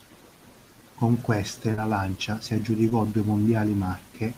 Con queste la Lancia si aggiudicò due mondiali marche